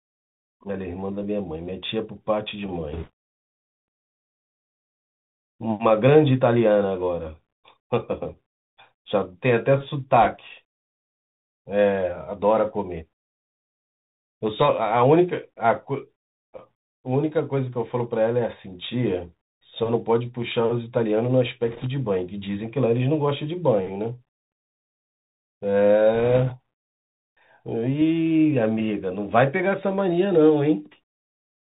Ela é irmã da minha mãe. Minha tia por parte de mãe. Uma grande italiana agora. Já tem até sotaque. É, adora comer. Eu só... A única, a única... A única coisa que eu falo pra ela é assim, tia, só não pode puxar os italianos no aspecto de banho, que dizem que lá eles não gostam de banho, né? É. Ih, amiga, não vai pegar essa mania não, hein?